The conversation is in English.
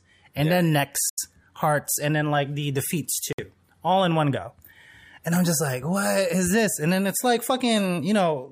and yeah. then necks, hearts, and then like the the too, all in one go. And I'm just like, what is this? And then it's like fucking, you know,